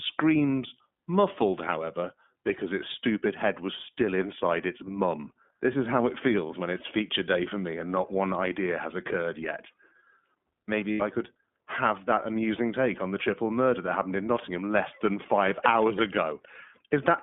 screams, muffled, however, because its stupid head was still inside its mum. This is how it feels when it's feature day for me and not one idea has occurred yet maybe I could have that amusing take on the triple murder that happened in Nottingham less than five hours ago. Is that